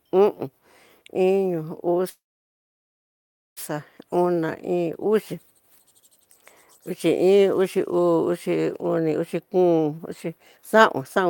o'on, iño, uxa, ona íín, uxi, uxi iin, uxi uu, uxi oni, oxi kom, uxi, xaon, xaon